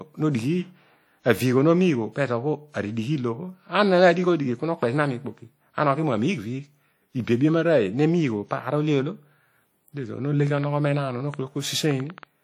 no dighiiy. Araviigho nomiigho pezobho aridi ilo o ebuny aroiy nemiigho paar lo ole oolo kezoor noleghe mo nogho menaan no kol seseiy